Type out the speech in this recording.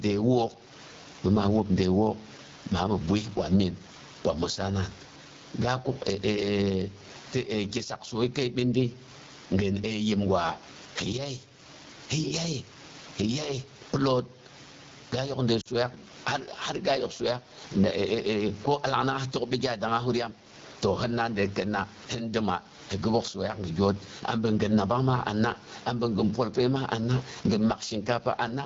de wok. mi ma wob de wok mi ami biyih ɓwa na miyin ɓwa mhissa naan. Ga kuk ti ki sak soi kai ɓindiyi ghin ybim gwa hi yayeh, hi yayeh hi yayeh ploot ga yok de soi yak har har ga yok soyak ko alanglanghas tok bigyayi danghang furyam to hin na de khinna hin dumma he ghibok soiyakahga de gyod. Abin ghin nabbang ma anna. abin ghin polpai ma anna, ghin mak shikafa anna,